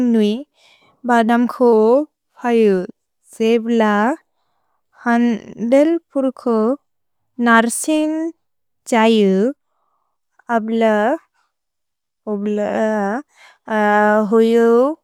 बदम्को फयु। त्सेब्ल हन् देल्पुर्को नर्सिन्ग् त्स्ययु। अब्ल, अब्ल होयो,